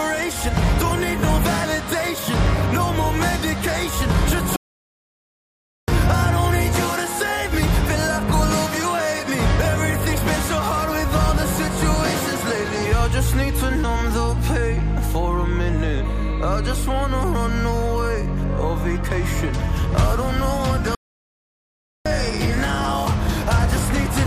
inspiration. Don't need no validation. No more medication. Just I just wanna run away on vacation. I don't know.